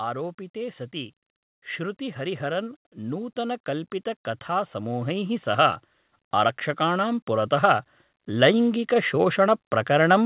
आरोपिते सति श्रुतिहरिहरन् नूतनकल्पितकथासमूहैः सह आरक्षकाणां पुरतः लैङ्गिकशोषणप्रकरणम्